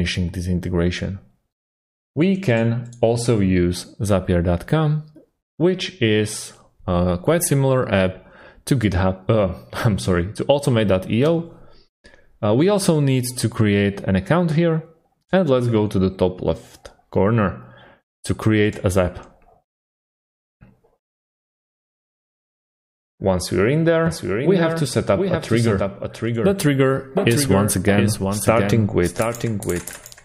finishing this integration. We can also use Zapier.com, which is a uh, quite similar app to GitHub, uh, I'm sorry, to automate.io. Uh, we also need to create an account here and let's go to the top left corner to create a Zap. Once we're in there, we have to set up a trigger. The trigger is once again starting with,